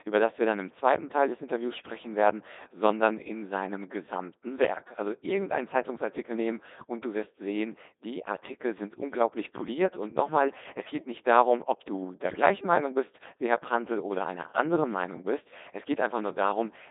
über das wir dann im zweiten Teil des Interviews sprechen werden, sondern in seinem gesamten Werk. Also irgendeinen Zeitungsartikel nehmen und du wirst sehen, die Artikel sind unglaublich poliert und nochmal, es geht nicht darum, ob du der gleichen Meinung bist wie Herr Prantl oder einer anderen Meinung bist. Es geht einfach nur darum, darum,